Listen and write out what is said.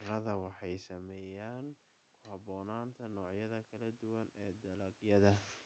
carrada waxay saameeyaan ku habboonaanta noocyada kala duwan ee dalagyada.